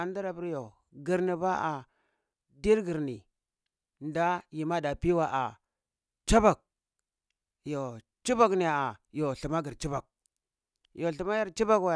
andiza pur yoh girni ba a ndir girni nda yima da pi wei ah chibok yo chibok ni ya thima gir chibok yo thima yar chibok wa